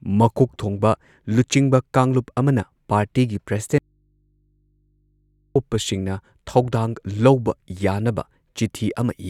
ꯃꯀꯣꯛ ꯊꯣꯡꯕ ꯂꯨꯆꯤꯡꯕ ꯀꯥꯡꯂꯨꯞ ꯑꯃꯅ ꯄꯥꯔꯇꯤꯒꯤ ꯄ꯭ꯔꯁꯤꯗꯦꯟꯠꯇ ꯑꯇꯣꯞꯄꯁꯤꯡꯅ ꯊꯧꯗꯥꯡ ꯂꯧꯕ ꯌꯥꯅꯕ ꯆꯤꯊꯤ ꯑꯃ